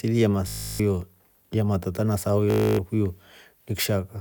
Asili yama sahoyo na yamatata na shekuyo ni kishaka.